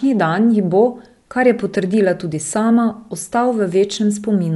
dan ji bo, kar je potrdila tudi sama, ostal v večnem spominu.